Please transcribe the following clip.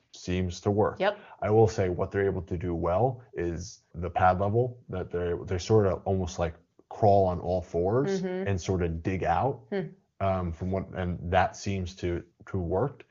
seems to work. Yep. I will say what they're able to do well is the pad level that they're they sort of almost like crawl on all 4s mm-hmm. and sort of dig out hmm. um, from what, and that seems to to worked.